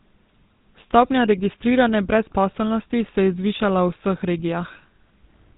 Stopnja registrirane brezposelnosti se je zvišala v vseh regijah.